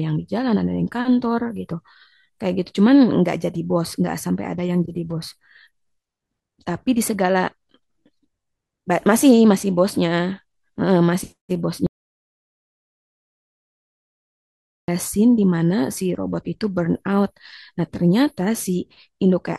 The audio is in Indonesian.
yang di jalan ada yang di kantor gitu kayak gitu cuman nggak jadi bos nggak sampai ada yang jadi bos tapi di segala masih masih bosnya Eh, masih bosnya scene di mana si robot itu burn out nah ternyata si Indo